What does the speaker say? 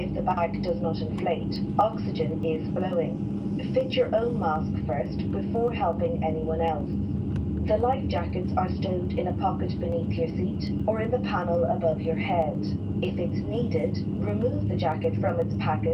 if the bag does not inflate. Oxygen is flowing. Fit your own mask first before helping anyone else. The life jackets are stowed in a pocket beneath your seat or in the panel above your head. If it's needed, remove the jacket from its packet